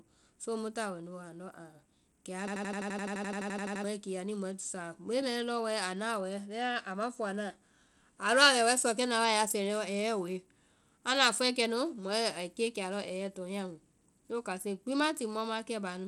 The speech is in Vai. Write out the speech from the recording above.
so mu táa wɛɛ nu wa, andɔ aah aa mɔɛ kee anuĩ mɔɛ tusaa, leŋ mɛɛ lɔ wɛɛ a naa wɛɛ, bɛmaã a ma fua naã, a lɔ a bɛ wɛɛ sɔkɛ na ya sɛnɛɔ? Ɛhɛɛ woe? Anda a fɔe kɛnu mɔɛ ai kee kɛ alɔ ɛhɛɛ tɔnya mu. So kase gbi muã maãkɛ mɔɛ nu